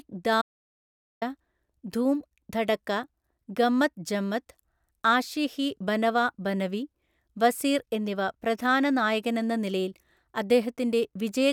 ഏക് ദാവ് ധൂം ധഡക, ഗമ്മത് ജമ്മത്, ആഷി ഹി ബനവ ബനവി, വസീർ എന്നിവ പ്രധാന നായകനെന്ന നിലയിൽ അദ്ദേഹത്തിന്റെ